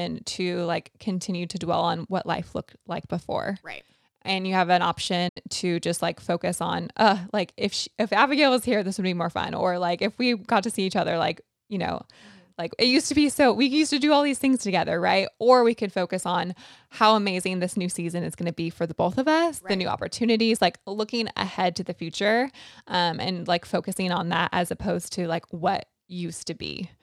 to like continue to dwell on what life looked like before. Right and you have an option to just like focus on uh like if she, if Abigail was here this would be more fun or like if we got to see each other like you know mm-hmm. like it used to be so we used to do all these things together right or we could focus on how amazing this new season is going to be for the both of us right. the new opportunities like looking ahead to the future um and like focusing on that as opposed to like what used to be